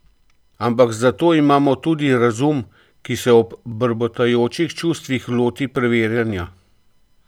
Ampak zato imamo tudi razum, ki se ob brbotajočih čustvih loti preverjanja.